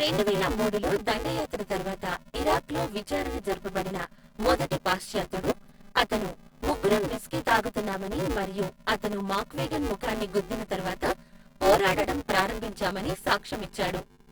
రెండువేల మూడులో దండయాత్ర తర్వాత ఇరాక్లో విచారణ జరపబడిన మొదటి పాశ్చాత్యుడు, అతను, ముగ్గురం విస్కీ తాగుతున్నామని మరియు అతను మాక్గ్వేగన్ ముఖాన్ని గుద్దిన తర్వాత పోరాడటం ప్రారంభించామని సాక్ష్యమిచ్చాడు.